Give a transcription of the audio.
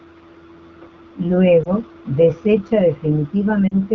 Luego, desecha definitivamente